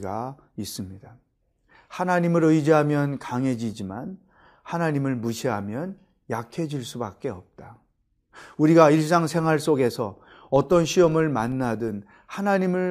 있습니다. 하나님을 의지하면 강해지지만 하나님을 무시하면 약해질 수밖에 없다. 우리가 일상생활 속에서 어떤 시험을 만나든 하나님을